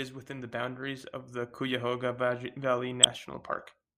is within the boundaries of the Cuyahoga Valley National Park.